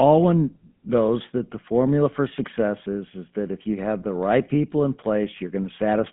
Aylwin those that the formula for success is is that if you have the right people in place, you're going to satisfy